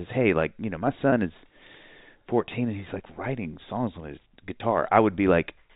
says, hey, like you know my son is 14 and he's like writing songs on his guitar, I would be like,